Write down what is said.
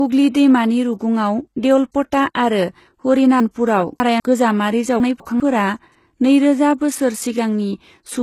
हुगली दैमानि रुगुंआव देउलप'टा आरो हरिनारायणपुराव गोजामारि जावखांनायफोरा नैरोजा बोसोर सिगांनि